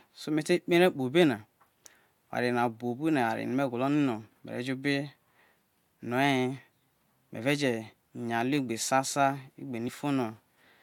he, me te kpe ere̱ kpo obe na ewa re buobu no mere jo obe rue ye meire je nya bo̱ egbe zaso nyo oghere ogbe no